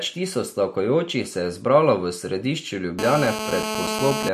tisoč stavkajočih se je zbralo v središču Ljubljane pred poslopjem